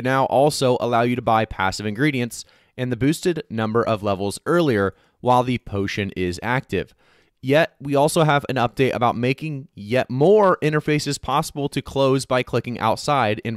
now also allow you to buy passive ingredients and the boosted number of levels earlier while the potion is active. Yet, we also have an update about making yet more interfaces possible to close by clicking outside and